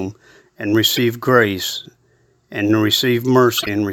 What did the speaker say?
and receive grace and receive mercy and